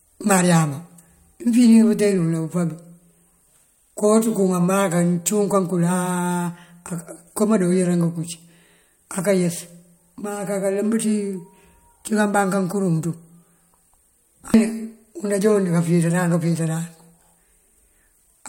mariama njí fini pënteen wël ná bëfá bí. Kayoţ kun amak amëncunkan kël áa aka këmandoyëra ngënhuc akayës má akaka lëmbën ţí kambaŋ kankurum ţun. Wund ajo und kafíiţaran këfíiţaran